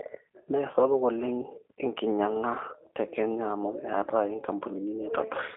meesapuk oleng enkinyang' a te kenya amu meetai inkapunini naaitobir